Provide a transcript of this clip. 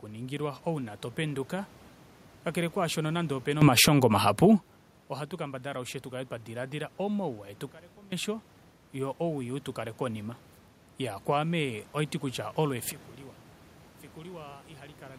yekuningilwa ouna topenduka kakele kwaasho nande pena omashongo mahapu oha tukendabala alushe tukale twa dilaadila omauwa etukale komesho woo owii utukale konima. Iyaa kwaame olo haiti kutya olo efiku liwa, efiku liwa ihali kala